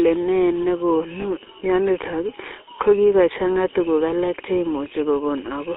kelee nee negonuu mionitok ,ko kikochangaa tuguk alak cheimuchii kokon ako